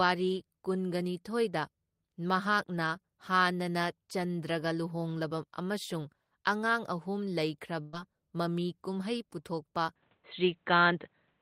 ꯀꯨꯟꯒꯅꯤꯊꯣꯢꯗ ꯃꯍꯥꯛꯅ ꯍꯥꯟꯅꯅ ꯆꯟꯗ꯭ꯔꯒ ꯂꯨꯍꯣꯡꯂꯕ ꯑꯃꯁꯨꯡ ꯑꯉꯥꯡ ꯑꯍꯨꯝ ꯂꯩꯈ꯭ꯔꯕ ꯃꯃꯤ ꯀꯨꯝꯍꯩ ꯄꯨꯊꯣꯛꯄ ꯁ꯭ꯔꯤꯀꯥꯟꯊ